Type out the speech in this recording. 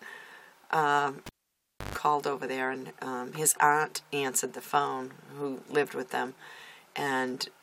uh, called over there, and um, his aunt answered the phone, who lived with them, and